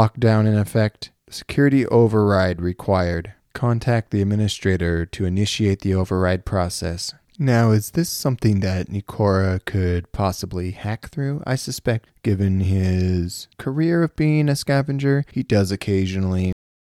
lockdown in effect, security override required. Contact the administrator to initiate the override process. Now, is this something that Nikora could possibly hack through? I suspect, given his career of being a scavenger, he does occasionally